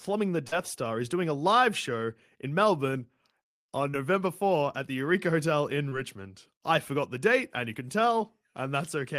Plumbing the Death Star, is doing a live show in Melbourne on November 4 at the Eureka Hotel in Richmond. I forgot the date, and you can tell, and that's okay.